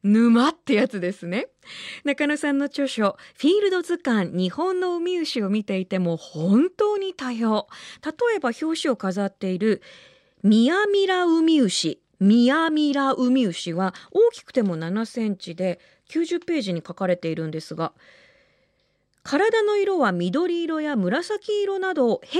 沼ってやつですね中野さんの著書フィールド図鑑日本の海牛を見ていても本当に多様例えば表紙を飾っているミヤミラウミウシミヤミラウミウシは大きくても7センチで90ページに書かれているんですが体の色は緑色や紫色など変